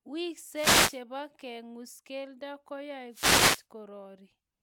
Wiseek che bo kengus kelto koyoe biich kerori.